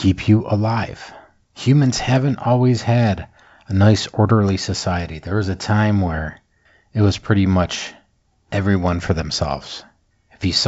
keep you alive. Humans haven't always had a nice, orderly society. There was a time where it was pretty much everyone for themselves. If you saw